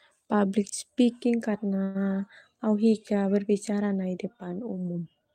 Public speaking karna au hi berbicara nai depan umum.